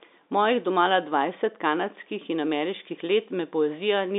Mojih domala dvajset kanadskih in ameriških let me poezija